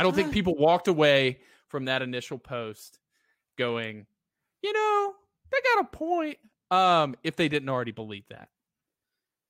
don't think people walked away from that initial post going, you know, they got a point. Um, if they didn't already believe that.